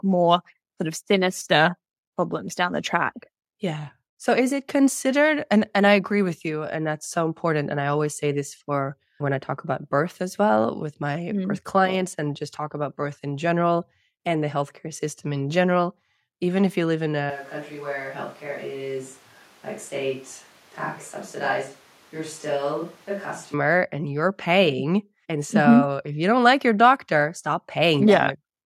more sort of sinister problems down the track. Yeah, so is it considered and and I agree with you and that's so important and I always say this for when I talk about birth as well with my mm-hmm. birth clients and just talk about birth in general and the healthcare system in general even if you live in a country where healthcare is like state tax subsidized you're still the customer and you're paying and mm-hmm. so mm-hmm. if you don't like your doctor stop paying yeah.